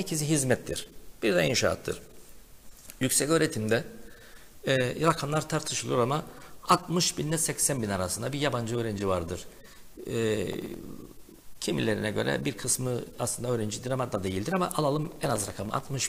ikisi hizmettir. Bir de inşaattır. Yüksek öğretimde e, rakamlar tartışılıyor ama 60 bin ile 80 bin arasında bir yabancı öğrenci vardır. E, kimilerine göre bir kısmı aslında öğrencidir ama da değildir ama alalım en az rakamı 60